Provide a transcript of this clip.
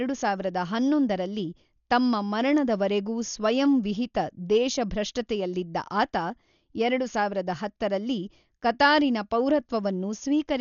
ಎರಡು ಸಾವಿರದ ಹನ್ನೊಂದರಲ್ಲಿ ತಮ್ಮ ಮರಣದವರೆಗೂ ಸ್ವಯಂವಿಹಿತ ದೇಶಭ್ರಷ್ಟತೆಯಲ್ಲಿದ್ದ ಆತ, ಎರಡು ಸಾವಿರದ ಹತ್ತರಲ್ಲಿ ಕತಾರಿನ ಪೌರತ್ವವನ್ನು